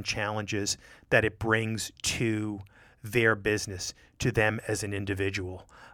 challenges that it brings to their business, to them as an individual.